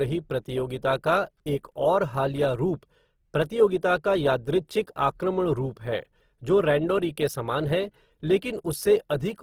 रही प्रतियोगिता का एक और हालिया रूप प्रतियोगिता का यादृच्छिक आक्रमण रूप है, जो रैंडोरी के समान है, लेकिन उससे अधिक